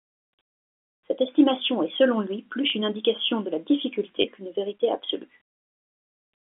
Cette estimation est selon lui, plus une indication de la difficulté, qu'une vérité absolue.